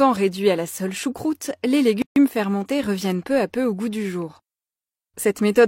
réduits à la seule choucroute, les légumes fermentés reviennent peu à peu au goût du jour. Cette méthode